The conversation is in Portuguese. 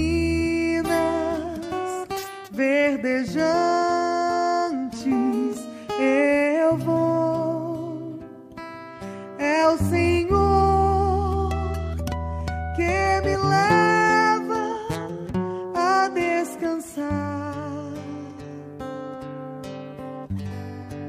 campinas verdejantes eu vou. É o Senhor.